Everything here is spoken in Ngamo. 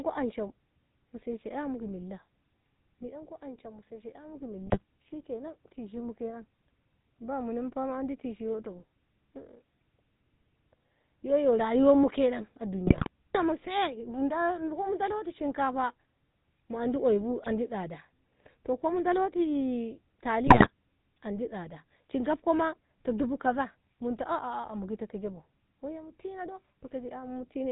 amisho mu seshe ƙamu ki milla mu ƙanko amisho mu seshe ƙamu ki milla shikenan tishinmu kenan ba muni fa mu andi tishi ƙoto bu yoyo rayuwanmu kenan a duniya na mu se ko mu daloti shinkafa mu andi oyu bu andi tsada toh ko mu daloti taliya andi tsada shi ngabko ma ta dubu kaza munta a a mu gita kejebu woiye mu tina ɗo mu keje ya mu tina